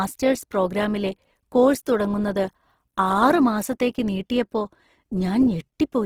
Masters പ്രോഗ്രാമിലെ course തുടങ്ങുന്നത് ആറ് മാസത്തേക്ക് നീട്ടിയപ്പോ ഞാൻ ഞെട്ടിപ്പോയി.